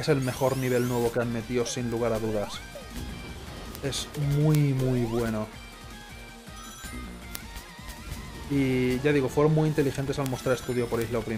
es el mejor nivel nuevo que han metido, sin lugar a dudas. Es muy, muy bueno. Y ya digo, fueron muy inteligentes al mostrar estudio por lo